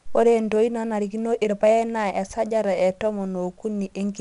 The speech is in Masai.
Ore entoii nanarikino irpaek naa esajata etomon ookuni